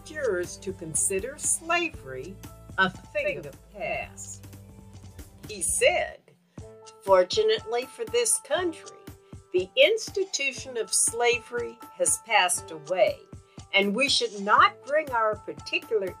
jurors to consider slavery a thing of the past. He said, Fortunately for this country, the institution of slavery has passed away, and we should not bring our particular